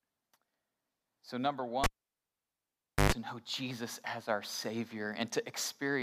So, number one, to know Jesus as our Savior and to experience